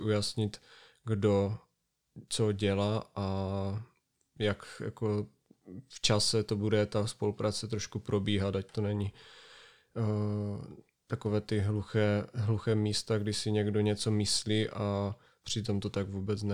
ujasnit, kdo co dělá a jak jako v čase to bude ta spolupráce trošku probíhat, ať to není eh, takové ty hluché, hluché místa, kdy si někdo něco myslí a přitom to tak vůbec